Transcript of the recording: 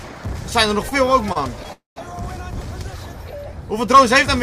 Er zijn er nog veel ook, man. Hoeveel drones heeft